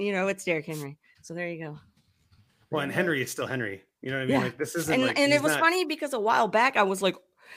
you know it's Derrick Henry. So there you go. Well, and Henry is still Henry. You know what I mean? Yeah. Like this isn't. And, like, and it was not... funny because a while back I was like,